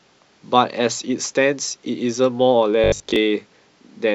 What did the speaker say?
but as it stands it isn't more or less gay than